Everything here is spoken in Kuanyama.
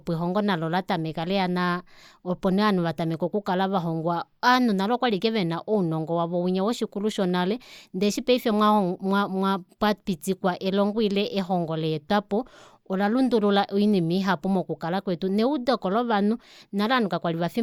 opo elongo nalo latameka leya naa opo ovanhu navo vatameka okukala valongwa ovanhu nale okwali ashike vena ounongo wavo woshikulu shonale ndee eshi paife mwa pwapitikwa elongo ile ehongo laetwapo ola lundulula oinima ihapu mokukala kwetu neudeko lovanhu nale aanhu kakwali